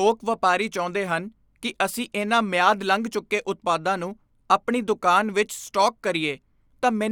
ਥੋਕ ਵਪਾਰੀ ਚਾਹੁੰਦੇ ਹਨ ਕਿ ਅਸੀਂ ਇਹਨਾਂ ਮਿਆਦ ਲੰਘ ਚੁੱਕੇ ਉਤਪਾਦਾਂ ਨੂੰ ਆਪਣੀ ਦੁਕਾਨ ਵਿੱਚ ਸਟਾਕ ਕਰੀਏ ਤਾਂ ਮੈਨੂੰ